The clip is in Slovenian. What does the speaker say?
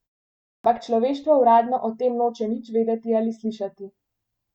Ampak človeštvo uradno o tem noče nič vedeti ali slišati.